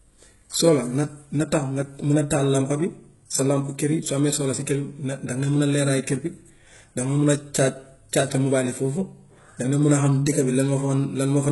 solar na na tax nga mun a taal làmpa bi sa làmp kër yi soo amee solar si kër na danga dee mun a leeraayu kër bi, danga dee mun a charge charge sa mobile yi foofu, danga dee mun a xam dëkka bi lan moo fa lan moo fa